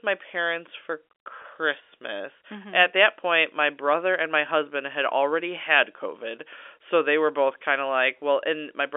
my parents for Christmas. Mm-hmm. At that point, my brother and my husband had already had COVID. So they were both kind of like, well, and my